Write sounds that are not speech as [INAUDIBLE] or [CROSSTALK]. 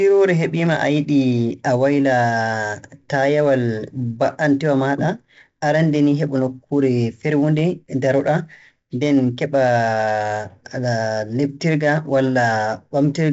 hoddiroore heɓii ma a yiɗi a wayla taayawal ba''antewa maaɗa, arannde ni, heɓu nokkuure feerwunde ndaro-ɗaa, nden keɓaa [HESITATION] liftirga walla ɓamtirga,